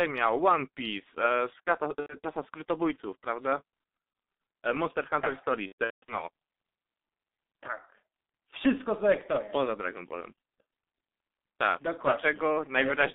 Academia, One Piece, e, skrata, klasa skrytobójców, prawda? E, Monster Hunter tak. Stories też, no. Tak. Wszystko z lektorem. Poza Dragon Ballem. Tak. Dlaczego? Najwyraźniej